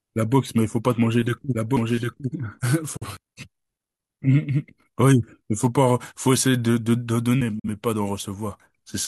La boxe, mais il faut pas te manger des coups. pas- Hmm, hmm. Oui, il faut pas, faut essayer de, de, de donner, les- mais pas d'en recevoir. C'est ça.